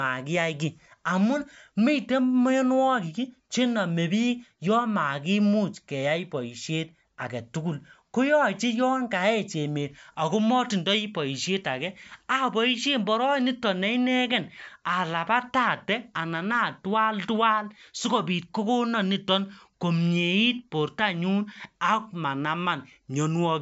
komakiyai kiy. Amun miten myanwogik chename biik yamakimuch keyai boisiet age tugul. Koyache yon kaech emet, akomatindoi boisiet age, aboisien boroi niton ne inegen alabatate ana atwal tuwan, sikobit kokonon niton komiet borto nyun ak manaman myanwogik